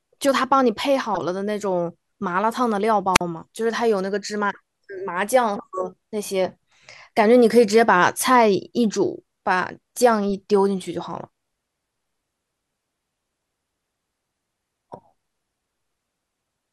就他帮你配好了的那种麻辣烫的料包吗？就是它有那个芝麻麻酱和那些，感觉你可以直接把菜一煮，把酱一丢进去就好了。